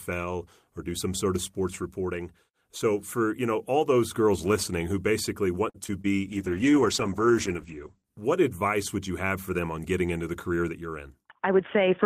NFL or do some sort of sports reporting. So for, you know, all those girls listening who basically want to be either you or some version of you, what advice would you have for them on getting into the career that you're in? I would say